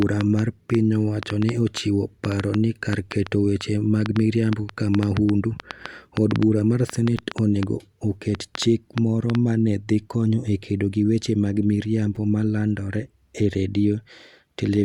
bura mar piny owacho ne ochiwo paro ni kar keto weche mag miriambo kaka mahundu, od bura mar senet onego oket chik moro ma ne dhi konyo e kedo gi weche mag miriambo ma landore e redio,